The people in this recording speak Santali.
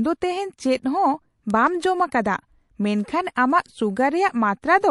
ᱫᱚ ᱛᱮᱦᱮᱧ ᱪᱮᱫ ᱦᱚᱸ ᱵᱟᱢ ᱡᱚᱢ ᱟᱠᱟᱫᱟ ᱢᱮᱱᱠᱷᱟᱱ ᱟᱢᱟᱜ ᱥᱩᱜᱟᱨ ᱨᱮᱭᱟᱜ ᱢᱟᱛᱨᱟ ᱫᱚ